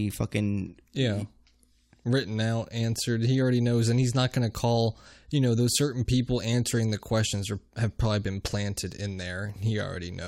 Fucking yeah written out, answered. He already knows, and he's not going to call. You know, those certain people answering the questions are, have probably been planted in there. He already